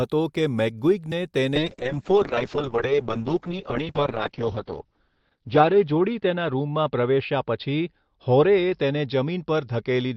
હતો કે મેકગુઇગને તેને એમ ફોર રાઇફલ વડે બંદૂકની અણી પર રાખ્યો હતો જ્યારે જોડી તેના રૂમમાં પ્રવેશ્યા પછી હોરેએ તેને જમીન પર ધકેલી